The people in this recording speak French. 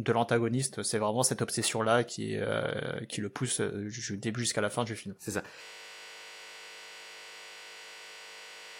de l'antagoniste c'est vraiment cette obsession là qui euh, qui le pousse euh, du début jusqu'à la fin du film c'est ça